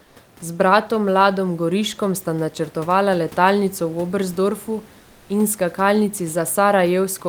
Z bratom Ladom Goriškom sta načrtovala letalnico v Oberstdorfu in skakalnici za sarajevsko